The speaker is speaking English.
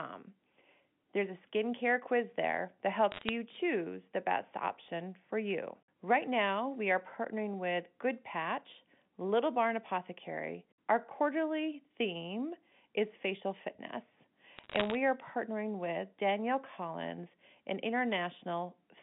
There's a skincare quiz there that helps you choose the best option for you. Right now, we are partnering with Good Patch, Little Barn Apothecary. Our quarterly theme is facial fitness, and we are partnering with Danielle Collins, an international